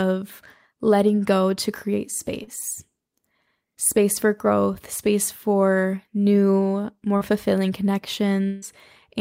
of letting go to create space space for growth, space for new, more fulfilling connections,